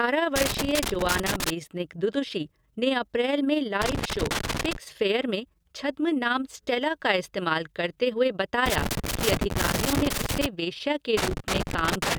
वर्षीय Joana Besnik Dudushi, ने April में लाइव शो 'फ़िक्स फ़ेयर' में छद्म नाम 'स्टेला' का इस्तेमाल करते हुए बताया कि अधिकारियों ने उसे वेश्या के रूप में काम